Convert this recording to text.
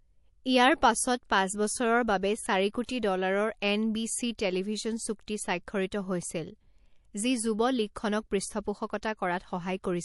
ইয়াৰ পাছত পাঁচ বছৰৰ বাবে চাৰি কোটি ডলাৰৰ এনবিচি টেলিভিছন চুক্তি স্বাক্ষৰিত হৈছিল, যি যুৱ লীগখনক পৃষ্ঠপোষকতা কৰাত সহায়